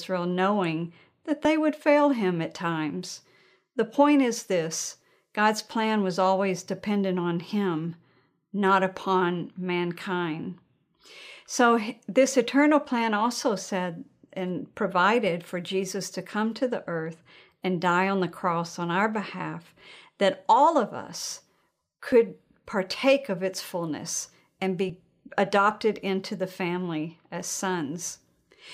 Israel knowing that they would fail him at times. The point is this God's plan was always dependent on him, not upon mankind. So, this eternal plan also said and provided for Jesus to come to the earth and die on the cross on our behalf, that all of us could partake of its fullness and be adopted into the family as sons.